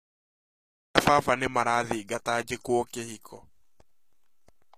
baba nĩ marathingata njĩkwo kĩhiko